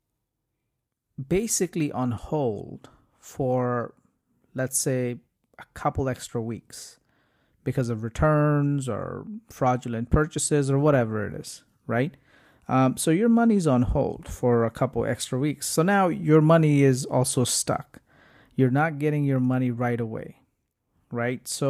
basically on hold for, let's say, a couple extra weeks because of returns or fraudulent purchases or whatever it is, right? Um, so your money's on hold for a couple extra weeks. So now your money is also stuck. You're not getting your money right away, right?